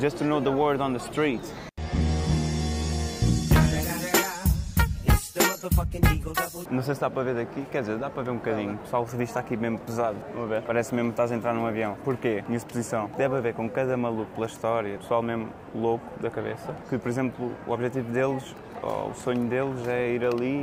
just to know the word on the street. Não sei se dá para ver daqui, quer dizer, dá para ver um bocadinho. Só o revista aqui mesmo pesado, vamos ver. Parece mesmo que estás a entrar num avião. Porquê? Minha exposição. Deve haver com cada maluco pela história, pessoal mesmo louco da cabeça, que, por exemplo, o objetivo deles ou o sonho deles é ir ali